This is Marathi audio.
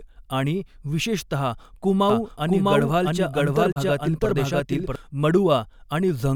आणि विशेषतः कुमाऊँ आणि गढवालच्या अंतर्भागातील प्रदेशातील मडुवा आणि